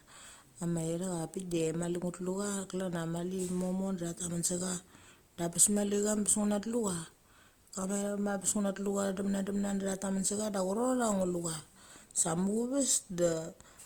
ama ithak ava pik de mali ngutlu cha klan mali mo mo de tha tamen se cha, da bes mali ngunatiu cha. Da bes mali nguna tiu cha kama ithak bes nguna tlu cha demne demne de tha tamen se cha de chrot ia nguna lu cha. Sa mucheves da